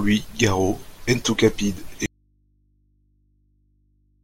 lui, karo, ntogapíd et